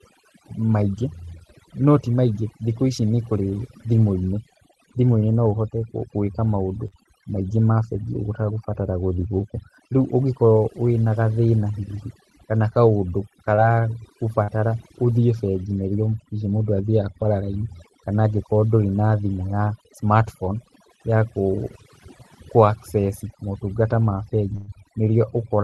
maingĩ, no ti maingĩ, thikũ ici nĩ kũrĩ thimũ-inĩ, thimũ-inĩ no ũhote gwĩka maũndũ maingĩ ma bengi ũtagũbatara gũthiĩ gũkũ. Rĩu ũngĩkorwo wĩna gathĩna hihi, kana kaũndũ karagũbatara ũthiĩ bengi nĩrĩo hihi mũndũ athiaga kwara raini, kana angĩkorwo ndũrĩ na thimũ ya smart phone yakũ kũ- access motungata ma bengi nĩrĩo ũkoraga